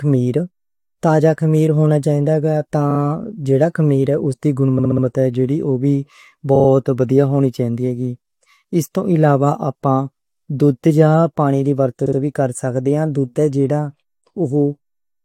خمیر، تازہ خمیر ہونا چاہیدا اے، تے جےڑا خمیر اوہدی گنّت وی بہت ودھیا ہونی چاہیدی اے، اس توں علاوہ آپاں دودھ جاں پانی دی ورتوں وی کر سکدے آں۔ دودھ جےڑا اوہ